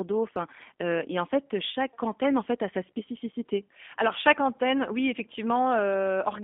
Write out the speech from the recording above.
Bordeaux. Enfin, euh, et en fait, chaque antenne en fait a sa spécificité. Alors chaque antenne, oui, effectivement,